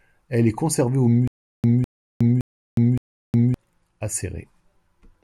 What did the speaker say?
Elle est conservée au musée à Céret.